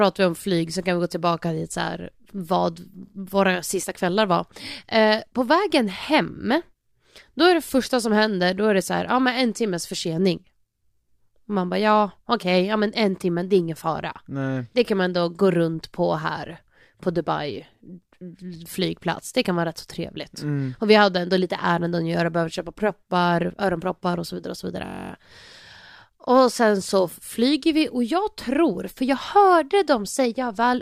pratar vi om flyg så kan vi gå tillbaka dit så här, vad våra sista kvällar var. Eh, på vägen hem, då är det första som händer, då är det så här, ja men en timmes försening. Man bara, ja okej, okay, ja men en timme, det är ingen fara. Nej. Det kan man då gå runt på här på Dubai flygplats. Det kan vara rätt så trevligt. Mm. Och vi hade ändå lite ärenden att göra, behöver köpa proppar, öronproppar och så vidare och så vidare. Och sen så flyger vi och jag tror, för jag hörde dem säga väl